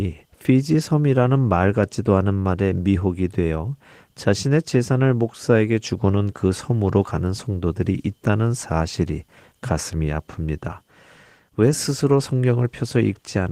피지 섬이라는 말 같지도 않은 말에 미혹이 되어 자신의 재산을 목사에게 주고는 그 섬으로 가는 성도들이 있다는 사실이 가슴이 아픕니다. 왜 스스로 성경을 펴서 읽지